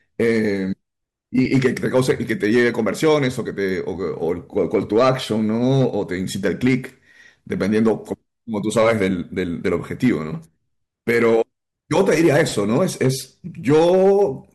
ideal. Y, y que te cause, y que te lleve conversiones o que te o, que- o el call call to action, ¿no? O te incita al clic, dependiendo, co- como tú sabes, del, del- del objetivo, ¿no? Pero yo te diría eso, ¿no? Es, es, yo